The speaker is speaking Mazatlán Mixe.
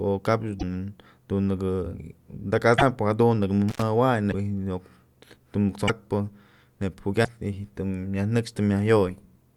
o kapch dun në takasayn pues jadun nëkë mëmëwayn ijtyë të muk t'sondakpë neyb jukyajtë ijtyë të myaj nëkx të nyaj yoyën.